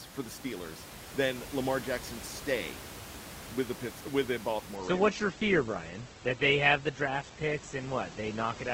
for the Steelers than Lamar Jackson stay with the Pitts with the Baltimore. So what's your fear, Brian? That they have the draft picks and what they knock it